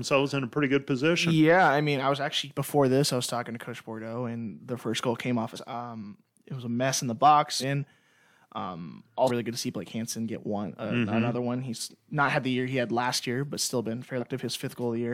themselves in a pretty good position. Yeah, I mean, I was actually before this, I was talking to Coach Bordeaux, and the first goal came off a Um, it was a mess in the box. in. Um, also, really good to see Blake Hansen get one uh, mm-hmm. another one. He's not had the year he had last year, but still been fairly productive. His fifth goal of the year.